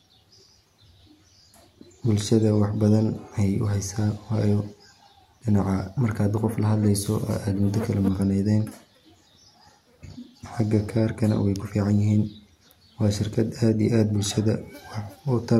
bulshada wax badan ayay uhaysa wayo markad qof lahadleyso od muda laga maqneyden xaga karkana way kufican yihiin, waa shirkad aad iyo aad bulshada waxtar